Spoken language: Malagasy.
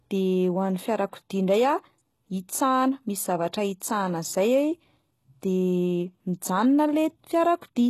de ho an'ny fiarakodia indray a itsahana, misy zavatra itsahana zay e de mijanona le fiarakodia.